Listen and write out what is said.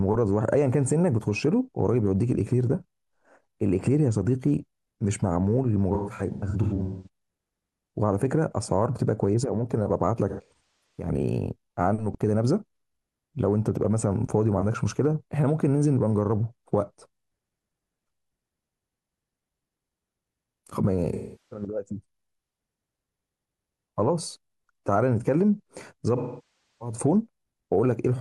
مجرد واحد ايا كان سنك بتخش له والراجل بيوديك الاكلير ده الاكلير يا صديقي مش معمول لمجرد حاجه مخدوم وعلى فكره اسعار بتبقى كويسه وممكن ابقى ابعت لك يعني عنه كده نبذه لو انت بتبقى مثلا فاضي وما عندكش مشكله احنا ممكن ننزل نبقى نجربه في وقت خ- ما- دلوقتي خلاص تعالى نتكلم ظبط فون واقول لك ايه